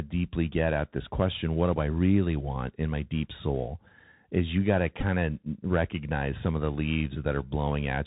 deeply get at this question, what do I really want in my deep soul? is you got to kind of recognize some of the leaves that are blowing at